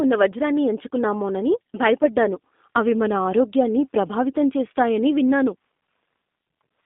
ఉన్న వజ్రాన్ని ఎంచుకున్నామోనని భయపడ్డాను. అవి మన ఆరోగ్యాన్ని ప్రభావితం చేస్తాయని విన్నాను.